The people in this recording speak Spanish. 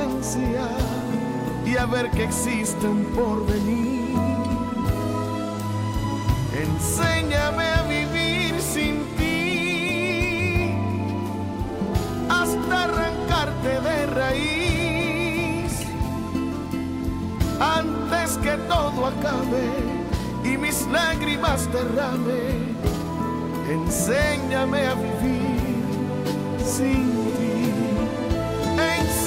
ausencia y a ver que existen por venir. Enséñame a vivir antes que todo acabe y mis lágrimas derrame. Enséñame a vivir sin ti.